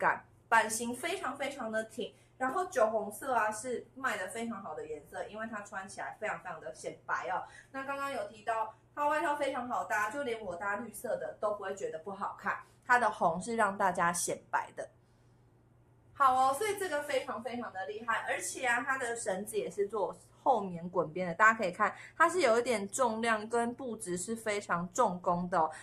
感，版型非常非常的挺。然后酒红色啊是卖的非常好的颜色，因为它穿起来非常非常的显白哦。那刚刚有提到它外套非常好搭，就连我搭绿色的都不会觉得不好看。它的红是让大家显白的。好哦，所以这个非常非常的厉害，而且啊，它的绳子也是做厚棉滚边的，大家可以看，它是有一点重量跟布置是非常重工的，